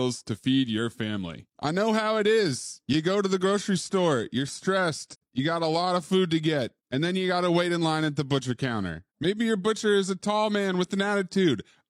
to feed your family. I know how it is. You go to the grocery store, you're stressed, you got a lot of food to get, and then you got to wait in line at the butcher counter. Maybe your butcher is a tall man with an attitude.